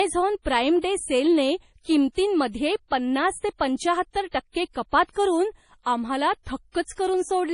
Amazon Prime Day सेलने किमतींमध्ये पन्नास ते पंच्याहत्तर टक्के कपात करून आम्हाला थक्कच करून